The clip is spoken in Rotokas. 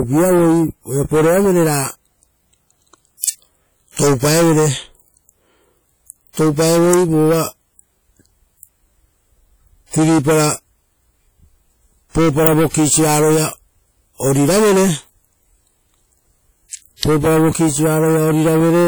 voava oira poreavere toupaevere, toupaevoi, voana vopena, ora voresurapa voki isi va roia oriravere, ra